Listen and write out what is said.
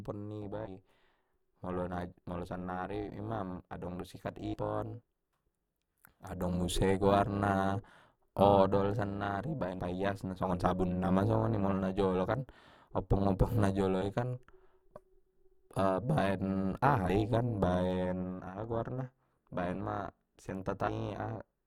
ipon niba i molo na molo sannari adong do sikat ipon adong muse goarna odol sannari baen pa ias na songon sabunna ma songoni molo najolo kan oppung oppung na jolo i kan baen aha dei baen aha goarna baen ma sian tataring i aha.